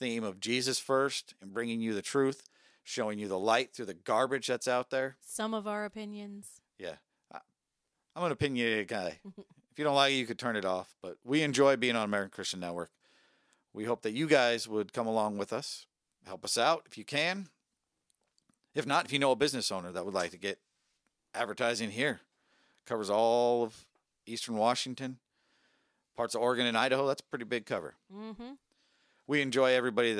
theme of Jesus first and bringing you the truth, showing you the light through the garbage that's out there. Some of our opinions. Yeah. I'm an opinionated guy. if you don't like it, you could turn it off. But we enjoy being on American Christian Network. We hope that you guys would come along with us, help us out if you can. If not, if you know a business owner that would like to get advertising here, covers all of Eastern Washington, parts of Oregon and Idaho. That's a pretty big cover. Mm-hmm. We enjoy everybody